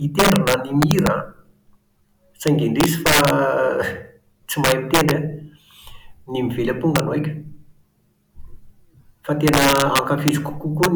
mitendry na ny mihira an. Saingy indrisy fa tsy mahay mitendry aho. Ny mively amponga no haiko. Fa tena ankafiziko kokoa